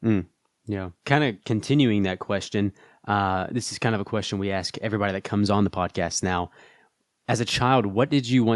Mm, yeah. Kind of continuing that question, uh, this is kind of a question we ask everybody that comes on the podcast now. As a child, what did you want